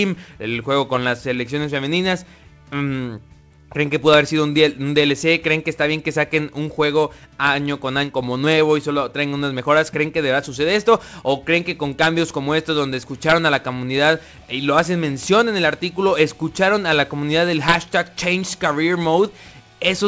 el juego con las selecciones femeninas. Mmm, ¿Creen que pudo haber sido un DLC? ¿Creen que está bien que saquen un juego año con año, como nuevo y solo traen unas mejoras? ¿Creen que de verdad sucede esto? ¿O creen que con cambios como estos, donde escucharon a la comunidad y lo hacen mención en el artículo, escucharon a la comunidad del hashtag Change Career Mode? Esos